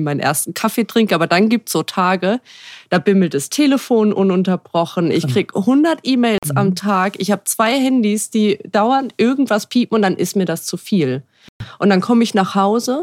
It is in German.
meinen ersten Kaffee trinke. Aber dann gibt es so Tage, da bimmelt das Telefon ununterbrochen. Ich genau. kriege 100 E-Mails mhm. am Tag. Ich habe zwei Handys, die dauernd irgendwas piepen und dann ist mir das zu viel. Ja. Und dann komme ich nach Hause